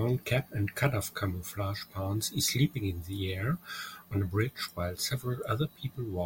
cap and cutoff camouflage pants is leaping in the air on a bridge while several other people